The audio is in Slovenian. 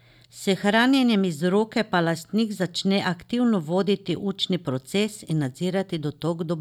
S hranjenjem iz roke pa lastnik začne aktivno voditi učni proces in nadzirati dotok